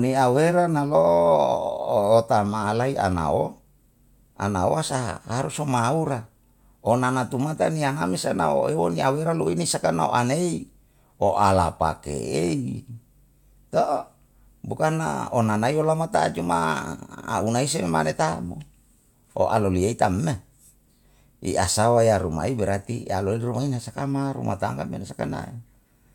ni a wera na lo'o o tama alai ana'o, ana'o asaha harus homa haura wananatu mata niya hamisa anao heu niya awera lou ini sakana anei, o alapa ke ei bukan na onanai olamata cuma a unai se'e mareta mo. o aloliyai taam me? I asao yarumai berarti aloi rumai na saka ma ruma tangga me na saka na,